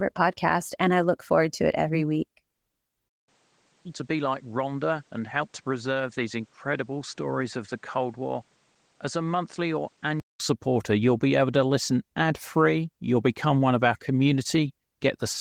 podcast, and I look forward to it every week. To be like Rhonda and help to preserve these incredible stories of the Cold War as a monthly or annual supporter, you'll be able to listen ad free, you'll become one of our community, get the